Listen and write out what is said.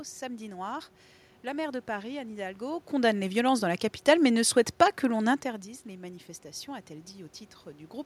samedi noir. La maire de Paris, Anne Hidalgo, condamne les violences dans la capitale mais ne souhaite pas que l'on interdise les manifestations, a-t-elle dit au titre du groupe